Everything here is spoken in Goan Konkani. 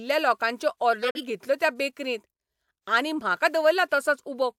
लोकांच्यो ऑर्डरी घेतल्यो त्या बेकरींत. आनी म्हाका दवल्ला तसोच उबो